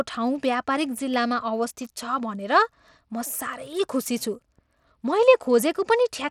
ठाउँ व्यापारिक जिल्लामा अवस्थित छ भनेर म सारै खुसी छु। मैले खोजेको पनि